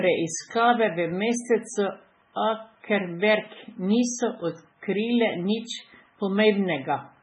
Preiskave v mestecu Akelberg niso odkrile nič pomembnega.